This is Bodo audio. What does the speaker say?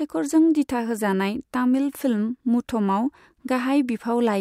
दिथाहोजानाय तामिल फिल्म मुथमाव गाहाय बिफाव